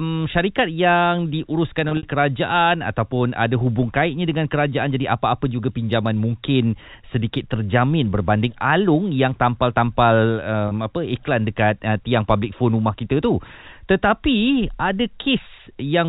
um, syarikat yang diuruskan oleh kerajaan ataupun ada hubung kaitnya dengan kerajaan jadi apa-apa juga pinjaman mungkin sedikit terjamin berbanding alung yang tampal-tampal um, apa iklan dekat uh, tiang public phone rumah kita tu. Tetapi ada kes yang